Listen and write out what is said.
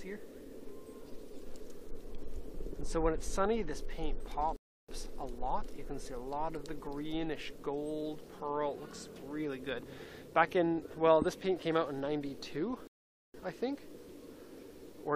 here. And so when it's sunny, this paint pops a lot. You can see a lot of the greenish gold, pearl. It looks really good. Back in, well, this paint came out in 92, I think, or